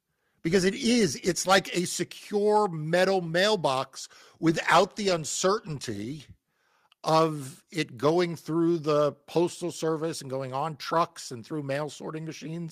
because it is, it's like a secure metal mailbox without the uncertainty of it going through the postal service and going on trucks and through mail sorting machines.